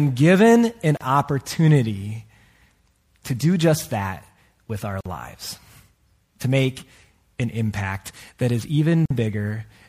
given an opportunity to do just that with our lives, to make an impact that is even bigger